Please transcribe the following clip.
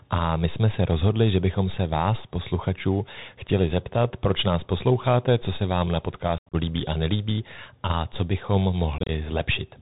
a my jsme se rozhodli, že bychom se vás, posluchačů, chtěli zeptat, proč nás posloucháte, co se vám na podcastu líbí a nelíbí a co bychom mohli zlepšit.